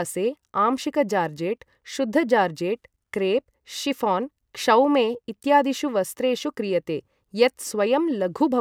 आंशिक जार्जेट्, शुद्ध georgette, crepe, chiffon, क्षौमे इत्यादिषु वस्त्रेषु क्रियते, यत् स्वयं लघु